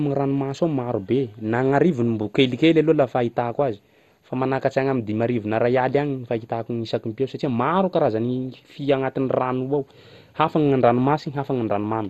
am'ranomasy ao marobe, na agn'arivony mbo kelikely aloha laha fahitako azy, fa manakatsy agny am'dimy arivo na ray aly agny ny fahitako ny isaky ny pia ao satsia maro karazan'ny fia agnatin'ny rano io ao, hafa gn'an-dranomasy, hafa gn'an-dranomamy.